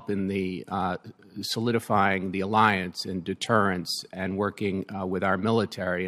in the uh, solidifying the alliance and deterrence and working uh, with our military